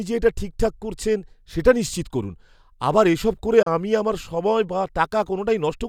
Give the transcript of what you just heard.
যে এটা ঠিকঠাক করছেন সেটা নিশ্চিত করুন। আবার এসব করে আমি আমার সময় বা টাকা কোনওটাই নষ্ট